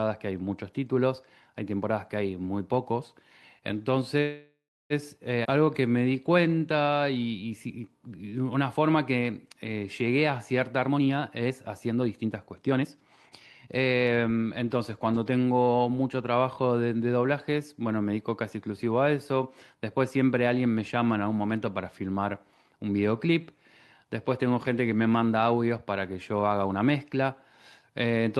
que hay muchos títulos, hay temporadas que hay muy pocos. Entonces, eh, algo que me di cuenta y, y si- y una forma que eh, llegué a cierta armonía es haciendo distintas cuestiones. Eh, entonces, cuando tengo mucho trabajo de, de doblajes, bueno, me dedico casi exclusivo a eso. Después siempre alguien me llama en algún momento para filmar un videoclip. Después tengo gente que me manda audios para que yo haga una mezcla. Eh,